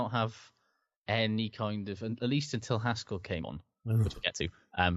not have any kind of, at least until Haskell came on, which we'll get to. Um,